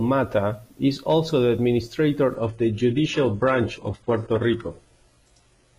Fiool-Matta is also the administrator of the Judicial Branch of Puerto Rico.